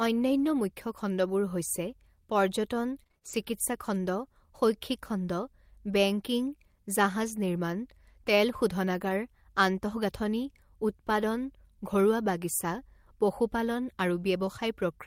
অন্যান্য মুখ্য খণ্ডবোৰ হৈছে পৰ্যটন, চিকিৎসা খণ্ড, শৈক্ষিক খণ্ড, বেঙ্কিং, জাহাজ নিৰ্মাণ, তেল শোধনাগাৰ, আন্তঃগাঁথনি, উৎপাদন, ঘৰুৱা বাগিচা, পশুপালন, আৰু ব্যৱসায় প্ৰক্ৰিয়া